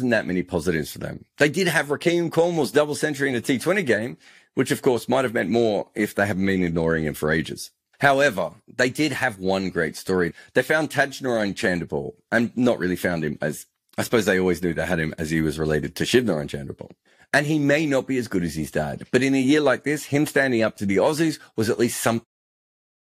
that many positives for them. They did have Rahkeem Cornwall's double century in a T20 game, which of course might have meant more if they had not been ignoring him for ages. However, they did have one great story. They found Tagenarine Chanderpaul and not really found him as I suppose they always knew they had him as he was related to Shivnarine Chanderpaul. And he may not be as good as his dad, but in a year like this, him standing up to the Aussies was at least something worth remembering.